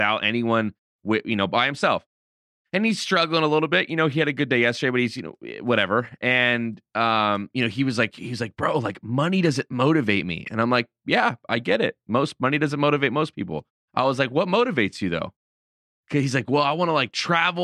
without anyone with you know by himself and he's struggling a little bit you know he had a good day yesterday but he's you know whatever and um you know he was like he was like bro like money doesn't motivate me and i'm like yeah i get it most money doesn't motivate most people i was like what motivates you though he's like, well, I want to like travel